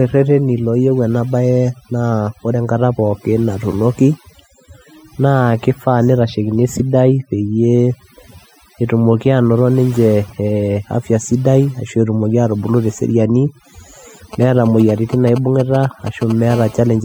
irereteni ooyieu ena baye naa oree enkata pookin natunokii naa kifaa nitashekii esidai peyiee etum afya sidai peyiee ebulu teseriani metaa imoyiaritin naibungita